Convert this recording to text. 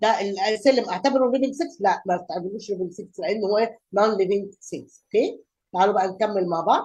ده السلم اعتبره ليفنج 6 لا ما تعتبروش ليفنج 6 لان هو نون ليفنج 6 اوكي تعالوا بقى نكمل مع بعض